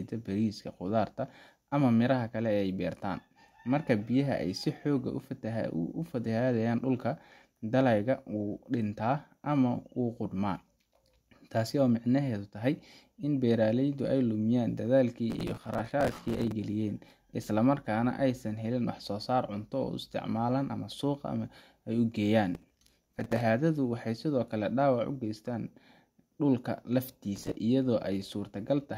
bariiska, khudaarta, ama miraha kale ee ay beertaan. Marka biyaha ay si xoog leh u fatahadayan dhulka, dalagga wuu dhintaa ama wuu qudhmaa, taasoo micnaheedu yahay in beeraleydu ay lumiyaan dadaalkii iyo kharashkii ay galiyeen, isla markaana aysan helin wax-soo-saar ay cunto u isticmaalaan ama suuqa u geeyaan. Fatahaaddu waxay sidoo kale dhaawac u geysan kartaa dhulka laftiisa, iyada oo ay suurtagal